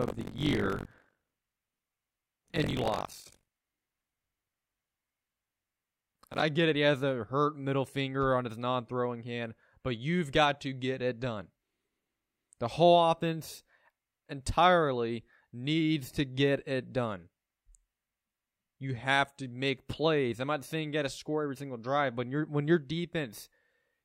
of the year, and you lost. And I get it, he has a hurt middle finger on his non throwing hand, but you've got to get it done. The whole offense entirely needs to get it done. You have to make plays. I'm not saying you got to score every single drive, but when, when your defense